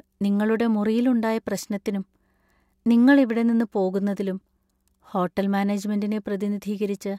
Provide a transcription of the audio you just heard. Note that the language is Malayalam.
നിങ്ങളുടെ മുറിയിൽ ഉണ്ടായ പ്രശ്നത്തിനും, നിങ്ങൾ ഇവിടെ നിന്ന് പോകുന്നതിലും ഹോട്ടൽ മാനേജ്മെന്‍റിനെ പ്രതിനിധീകരിച്ച്,